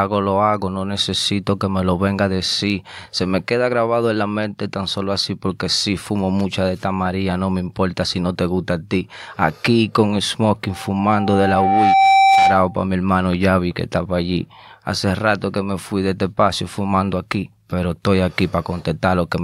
hago, lo hago, no necesito que me lo venga a decir. Se me queda grabado en la mente tan solo así porque sí, fumo mucha de esta no me importa si no te gusta a ti. Aquí con smoking, fumando de la Wii. Shout out mi hermano Yavi que estaba allí. Hace rato que me fui de este espacio fumando aquí, pero estoy aquí para contestar lo que